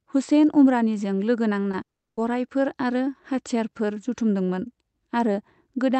हुसैन उमरानिजों लोगो नांना गरायफोर आरो हाथियारफोर जथुमदोंमोन आरो गोदान